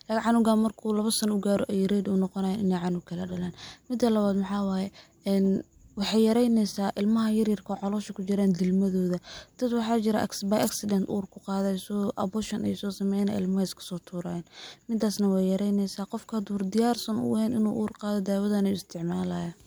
like cunuga marku lawa sana garo ready uu noqonya in cunug kale dalan. mida lawad waxaa waye en waxey yareynesaah ilmaha yaryarka ah oo calosha kujiran dilmadodha, dad waxaa jiran by accident ur kuqaday so, abortion ay so sameynayan ilmaha ay iskasoturayan, midas na wey yuareynesaah , qofka haduu diyar uehen in uu ur qado dawadan ayuu isticmalaya.